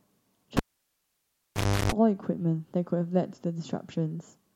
checks all equipment that could have led to the